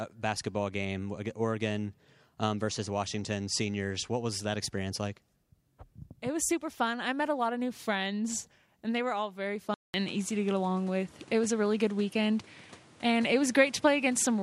a basketball game, Oregon um, versus Washington seniors. What was that experience like? it was super fun. I met a lot of new friends, and they were all very fun and easy to get along with. It was a really good weekend, and it was great to play against some